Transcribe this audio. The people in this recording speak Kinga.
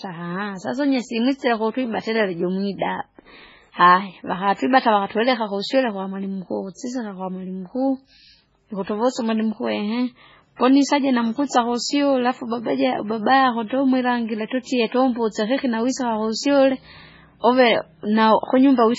anhaa sasa unye simwisira kutwibatire lijumwidaba. Haya vakatwibata vakatuleka kusyule kwamwalimu mkuu ukutsisika kwamwalimu mkuu! ukutuvusu umwarimu mkuu eehe, ponisaje namkwisa kusyule afu babaje babako tumwilangire tutie tumbuse kikinawisa wakusyule uve ukunyumba wita